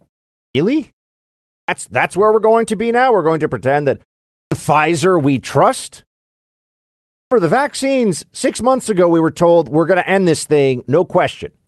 Really? That's that's where we're going to be now. We're going to pretend that Pfizer we trust. Remember the vaccines 6 months ago we were told we're going to end this thing, no question.